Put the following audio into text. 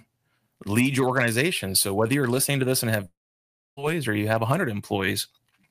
lead your organization so whether you're listening to this and have employees or you have 100 employees